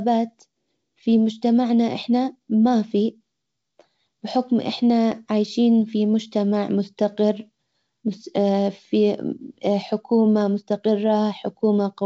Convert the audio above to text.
في مجتمعنا احنا ما في بحكم احنا عايشين في مجتمع مستقر في حكومة مستقرة حكومة